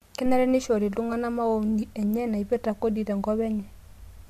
Kenare neishoru iltung'ana maoni enye naipirta kodi tenkop enye